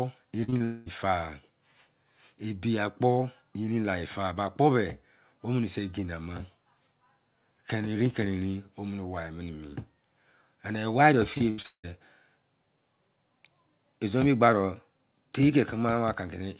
yenin kyefa akpobe ose geni ama keni ria keni ton ose why mu, why fe fiye sei tsion ebo gbe-doh tei ye ke tceme ela nu ene